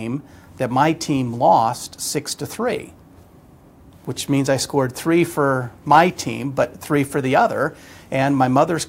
that my team lost six to three which means I scored three for my team, but three for the other. And my mother's